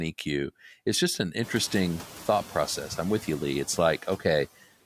EQ. It's just an interesting thought process. I'm with you, Lee. It's like, okay,